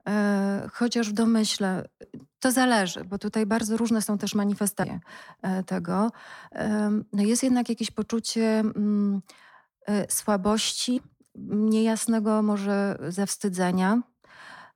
E, chociaż w domyśle, e, to zależy, bo tutaj bardzo różne są też manifestacje e, tego. No jest jednak jakieś poczucie mm, słabości, niejasnego może zawstydzenia.